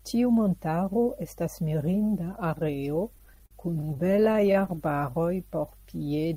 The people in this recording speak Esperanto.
Tiu montaro estas mirinda areo kun belaj arbaroj por